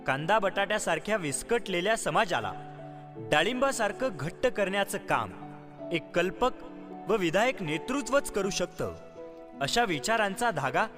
कांदा बटाट्यासारख्या विस्कटलेल्या समाजाला डाळिंबासारखं घट्ट करण्याचं काम एक कल्पक व विधायक नेतृत्वच करू शकतं अशा विचारांचा धागा